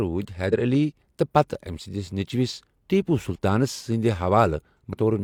روُدِ حیدر علی تہٕ پتہٕ أمہِ سٕنٛدِس نیٚچوِس ٹیپوٗ سُلطانس سٖٗند حوالہٕ بطور